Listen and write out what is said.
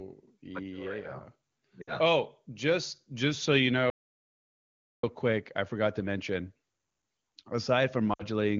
yeah. Right yeah. Oh, just just so you know, quick, I forgot to mention. Aside from modulating